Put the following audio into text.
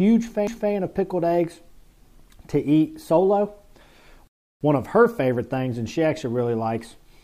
huge fan of pickled eggs to eat solo, one of her favorite things, and she actually really likes,